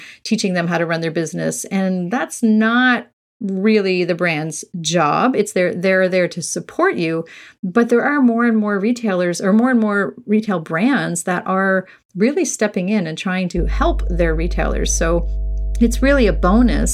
teaching them how to run their business. And that's not really the brand's job. It's there they're there to support you, but there are more and more retailers or more and more retail brands that are really stepping in and trying to help their retailers. So it's really a bonus